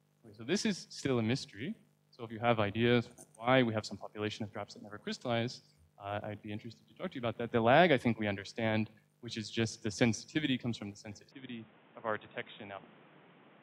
Okay, so this is still a mystery. So if you have ideas why we have some population of drops that never crystallize, uh, I'd be interested to talk to you about that. The lag, I think we understand, which is just the sensitivity comes from the sensitivity of our detection output.